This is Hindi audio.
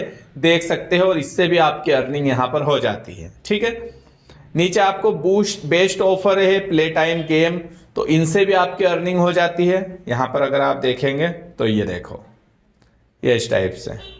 देख सकते हो और इससे भी आपकी अर्निंग यहाँ पर हो जाती है ठीक है नीचे आपको बूस्ट बेस्ट ऑफर है प्ले टाइम गेम तो इनसे भी आपकी अर्निंग हो जाती है यहाँ पर अगर आप देखेंगे तो ये देखो ये इस टाइप से